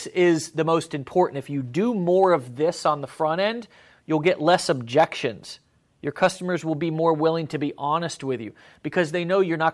is the most important. If you do more of this on the front end, you'll get less objections. Your customers will be more willing to be honest with you because they know you're not